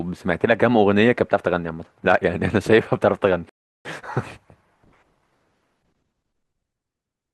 سمعت لها كام اغنيه كانت بتعرف تغني عامه لا يعني انا شايفها بتعرف تغني